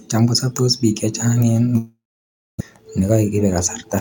Cham kosaptos pik chechang ing ni kaek ipe kasarta.